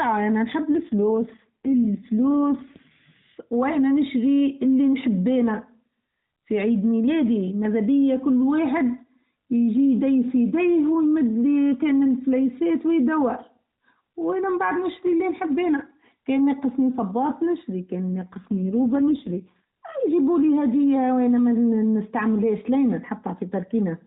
يعني نحب الفلوس الفلوسسسسس و انا نشري إلي نحبينه في عيد ميلادي ماذا بيا كل واحد يجي دي في ديه مدلي كان الفليسات وي يدور و انا من بعد نشري إلي نحبانه كان اقسني صباط نشري كان اقسني روب نشري ااا يجيبولي هاديه و أنا ما نستعملهاش لينا نحطا في تركينه